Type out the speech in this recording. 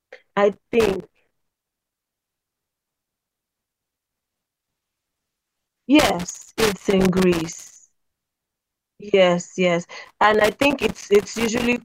I think yes, it's in Greece. Yes, yes. And I think it's it's usually